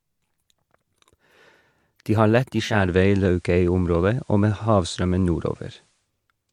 De har lett i Skjervøy-Laukøy-området, og med havstrømmen nordover.